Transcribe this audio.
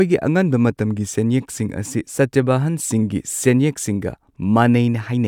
ꯑꯉꯟꯕ ꯃꯇꯝꯒꯤ ꯁꯦꯟꯌꯦꯛꯁꯤꯡ ꯑꯁꯤ ꯁꯇꯚꯥꯍꯟꯁꯤꯡꯒꯤ ꯁꯦꯟꯌꯦꯛꯁꯤꯡꯒ ꯃꯥꯟꯅꯩꯅ ꯍꯥꯏꯅꯩ꯫